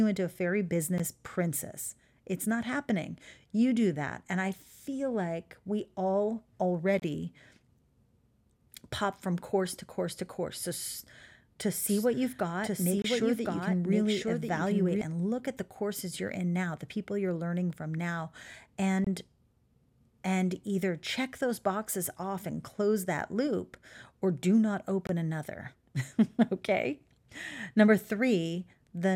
into a fairy business princess. It's not happening. You do that. And I feel like we all already pop from course to course to course. So to see what you've got, make sure that you can really evaluate and look at the courses you're in now, the people you're learning from now, and and either check those boxes off and close that loop or do not open another. okay? Number 3, then